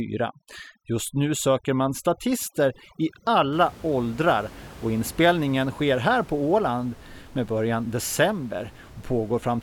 Just nu söker man statister i alla åldrar och inspelningen sker här på Åland med början december och pågår fram